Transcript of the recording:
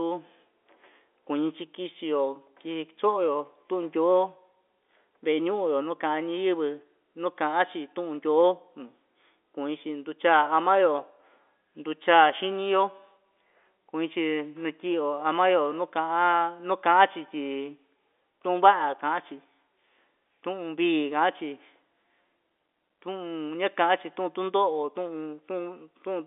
kuñi‑chi kichio so'o‑yo tu'un ndyoo ve'e ñu'un‑yo nuu ka'an ñiyɨvɨ nuu ka'an‑chi tu'un ndyoo kuñi‑chi nduchaa ama‑yo nduchaa xiñi‑yo kuñi‑chi natyi'i‑yo ama‑yo nuu ka'an nuu ka'an‑chi tyi tu'un va'a ka'an‑chi tu'un vii ka'an‑chi tu'un ñaka'an‑chi tu'un tundo'o tu'un tu'un tu'un